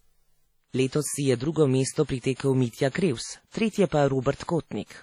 Letos si je drugo mesto pritekel Mitja Krevs, tretje pa Robert Kotnik.